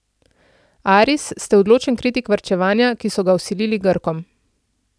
Aris, ste odločen kritik varčevanja, ki so ga vsilili Grkom.